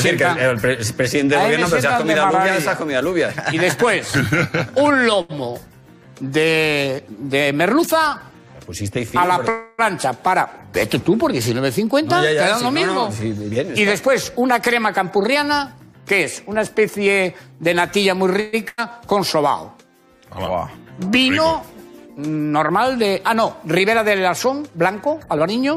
sienta... El, presidente del gobierno, comido alubias. Y después, un lomo de, merluza a la plancha para. Vete tú porque 19.50, te dan lo mismo. y después una crema campurriana, que es una especie de natilla muy rica con sobao. Vino normal de. Ah, no, Ribera del Asón, blanco, albariño,